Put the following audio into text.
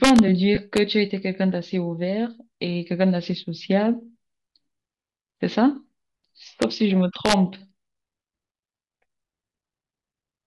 peux en déduire que tu étais quelqu'un d'assez ouvert et quelqu'un d'assez sociable, c'est ça? Sauf si je me trompe.